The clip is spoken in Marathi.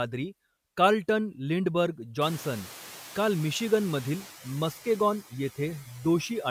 पाद्री, कार्लटन लिंडबर्ग जॉन्सन, काल मिशिगनमधील मस्केगॉन येथे दोषी